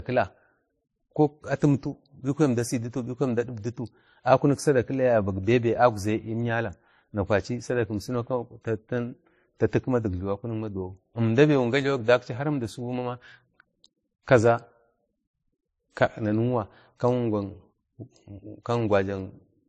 sadakila ko atumtu bi kwa əmda sidatu bikwa əmda dibdatu akuni sadakila yabak bebe aukzayi əmyala na kwachi sadakin kinau tati kima dik jluwi akunik maduwawu, əmbale wun gajlan ak daksi har əmdi asugu mama kaza ka nanuwa kam əmgwajak